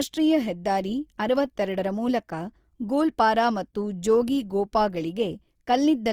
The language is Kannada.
ರಾಷ್ಟ್ರೀಯ ಹೆದ್ದಾರಿ ಅರವತ್ತೆರಡರ ಮೂಲಕ ಗೋಲ್ಪಾರಾ ಮತ್ತು ಜೋಗಿಗೋಪಾಗಳಿಗೆ ಕಲ್ಲಿದ್ದಲನ್ನು